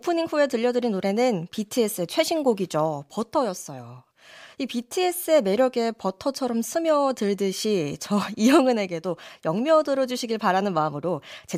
오프닝 후에 들려드린 노래는 BTS의 최신곡이죠. 버터였어요. 이 BTS의 매력에 버터처럼 스며들듯이 저 이영은에게도 영며 들어주시길 바라는 마음으로